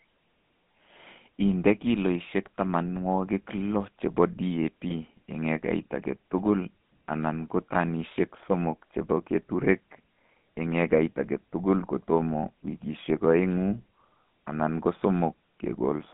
Inde kiloishek tamanwokik lo chebo DAP eng ekail age tugul anan ko tanishek somok chebo keturek eng ekait age tugul kotomo wikishek oeng'u anan ko somok kekolso